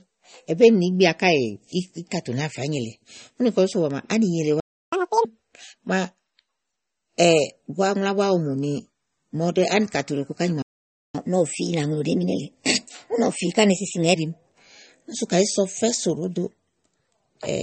è bé nì ígbia káèè íkàtù nàáa fè ányi èle. úni ka òó sowàa maa, ànìnyi èle wàá ŋɔ plémú màa bù wàá ŋlɔ ábua ówò mù ni màa ɔwɔ ɖèe, ánikatù ɖòo koko ányi màawu ni ɔfi nàŋlu ɖèé mi nélèe úni ɔ̀fi ká ne si si ŋà íɖimi. Sú kayi ìí so ɔfɛ́ sò ɖòó do